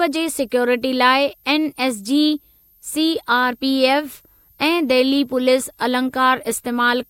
जे security लाइ NSG, CRPF ऐं Delhi police अलंकार इस्तेमाल